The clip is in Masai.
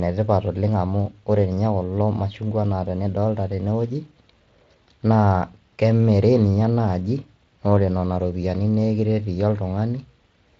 enetipat oleng' amu wore ninye kulo machungwa lidolita tenewoji, naa kemiri ninye naaji, naa wore niana iropiyiani nikiret iyie oltungani,